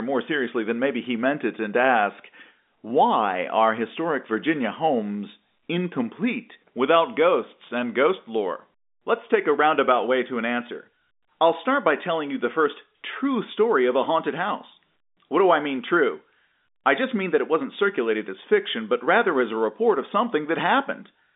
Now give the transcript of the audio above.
more seriously than maybe he meant it and ask why are historic Virginia homes incomplete without ghosts and ghost lore? Let's take a roundabout way to an answer. I'll start by telling you the first true story of a haunted house. What do I mean true? I just mean that it wasn't circulated as fiction, but rather as a report of something that happened